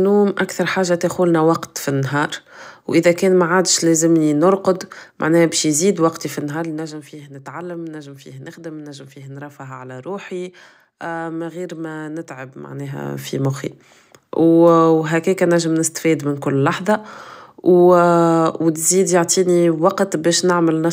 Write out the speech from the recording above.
النوم اثر حاجة تاخدلنا وقت فالنهار و اذا كان معادش لازمني نرقد معناها بش يزيد وقتي فالنهار اللي نجم فيه نتعلم نجم فيه نخدم نجم فيه نرفه على روحي من غير ما نتعب معناها في مخي و هكاك نجم نستفاد من كل لحظة و تزيد يعطيني وقت بش نعمل